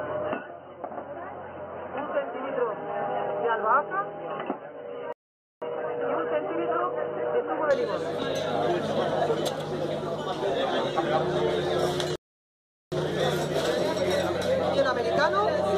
1 centilitro de albahaca y 1 centilitro de zumo de limón. Y americano.